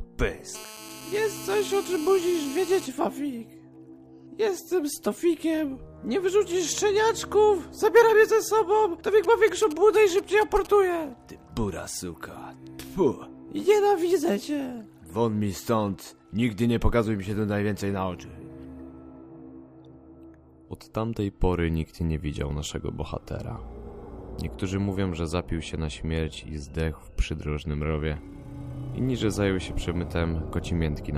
pysk. Jest coś, o czym musisz wiedzieć, Fafik. Jestem stofikiem. Nie wyrzucisz szczeniaczków, zabieram je ze sobą, Tofik ma większą budę i szybciej aportuje. Ty bura suka, tfu. Nienawidzę cię. Won mi stąd, nigdy nie pokazuj mi się tu najwięcej na oczy. Od tamtej pory nikt nie widział naszego bohatera. Niektórzy mówią, że zapił się na śmierć i zdechł w przydrożnym rowie. Inni, że zajął się przemytem kocimiętki na